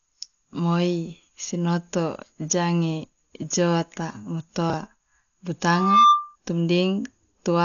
Moi sinoto jange joata motoa butanga tumding